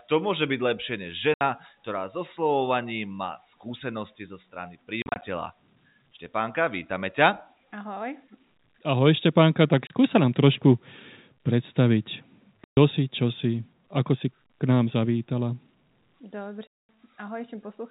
kto môže byť lepšie než žena, ktorá s oslovovaním má skúsenosti zo strany príjimateľa? Štepánka, vítame ťa. Ahoj. Ahoj Štepánka, tak skúsa nám trošku predstaviť, kdo si, čo si, ako si k nám zavítala. Dobře, Ahoj všem